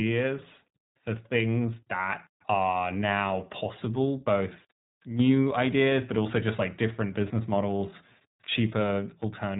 ideas for things that are now possible, both new ideas, but also just like different business models, cheaper alternatives.